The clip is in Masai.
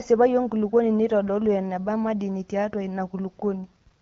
esipai enkulukuoni neitodolu eneba madini tiatua ina kulukuoni.